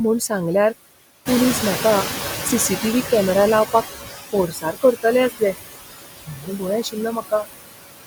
म्हूण सांगल्यार पुलीस म्हाका सी.सी.टी.व्ही. कॅमेरा लावपाक फोर्सार करतले आसले म्हूण भंय आशिल्लो म्हाका.